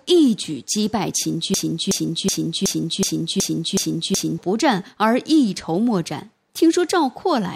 一举击败秦军。不战而一筹莫展。听说赵括来